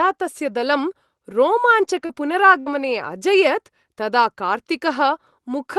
तस्य दलं रोमाञ्चकपुनरागमने अजयत्, तदा कार्तिकः